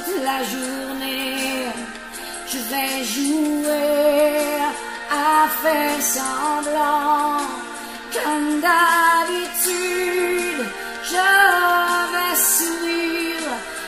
la journée, je vais jouer à faire semblant, comme d'habitude.